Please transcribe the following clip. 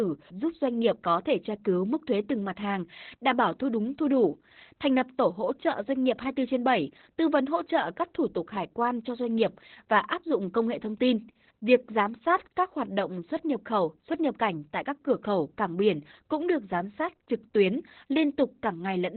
tử giúp doanh nghiệp có thể tra cứu mức thuế từng mặt hàng, đảm bảo thu đúng thu đủ. Thành lập tổ hỗ trợ doanh nghiệp 24 trên 7, tư vấn hỗ trợ các thủ tục hải quan cho doanh nghiệp và áp dụng công nghệ thông tin – Việc giám sát các hoạt động xuất nhập khẩu, xuất nhập cảnh tại các cửa khẩu, cảng biển cũng được giám sát trực tuyến liên tục cả ngày lẫn